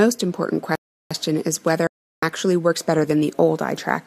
most important question is whether actually works better than the old eye tracker.